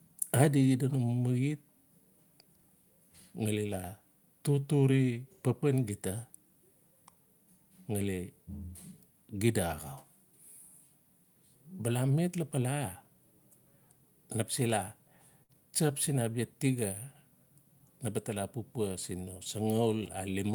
adi xida no mamaet ngali la totore pan gita ngali xida axau. Bale met lapala na ba si la tsap siin abia tiga. na ba tala papua siin no sangau a lima